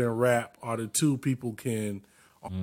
Than Rap are the two people can